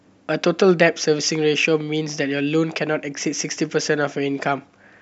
a Total Debt Servicing Ratio means that your loan cannot exceed sixty percent of income